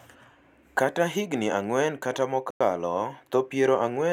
kata higni ang’wen kata mokalo (tho piero ang'wen gi ang'wen kuom nyithindo gana achiel monyuol mangima)